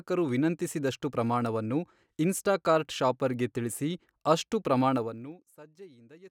ವಿನಂತಿಸಿದಷ್ಟು ಪ್ರಮಾಣವನ್ನು ಇನ್ಸ್ಟಾಕಾರ್ಟ್ ಶಾಪರ್ಗೆ ತಿಳಿಸಿ ಅಷ್ಟು ಪ್ರಮಾಣವನ್ನು ಸಜ್ಜೆಯಿಂದ